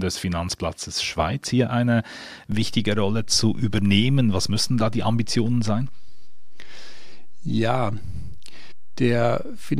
des Finanzplatzes Schweiz, hier eine wichtige Rolle zu übernehmen? Was müssen da die Ambitionen sein? Ja, der